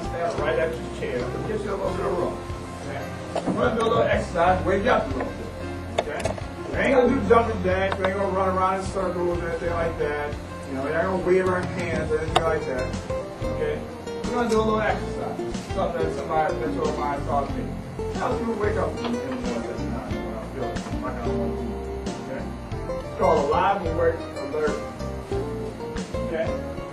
to stand right after the chair. It you up to the room. Okay? You want to do a little exercise, wake you up a little bit. Okay? You ain't gonna do jumping jacks. You ain't gonna run around in circles or anything like that. You know, you're not gonna wave our hands or anything like that. Okay? We're gonna do a little exercise. Something that somebody that your mind taught me. Now you wake up and the know that's not you know, feeling like I want to. Okay? It's called alive and work alert. Okay?